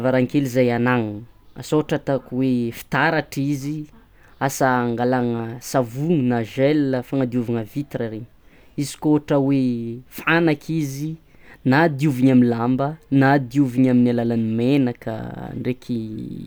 varavarankely zay anagnana, asa ohatra ataoko hoe fitaratra izy, asa angalagna savony na gel fagnadiovana vitra regny izy koa ohatra fanaka izy na dioviny amy lamba na dioviny amin'ny alalan'ny menaka na